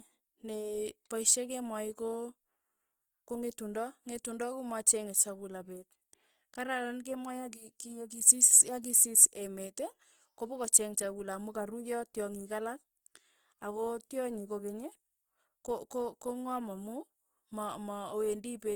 ne nepaishe kemoi ko- ko ng'etunde, ng'etundo komachenge chakula peet, kararan kemoi ya ki- ki kisiis ya kisis emet kopokocheng chakula amu karuyo tyong'ik alak, ako tyonyi kokeny ii, ko- ko kong'am amu ma- ma- mawendi peet